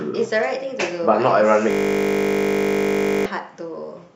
is the right thing to do but hard to